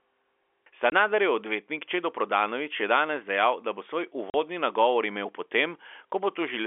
Sanaderjev odvetnik Čedo Prodanović je danes dejal, da bo svoj uvodni nagovor imel potem, ko bo tožilstvo